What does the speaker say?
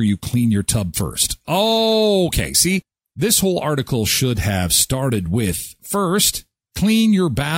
you clean your tub first. Okay, see, this whole article should have started with first, clean your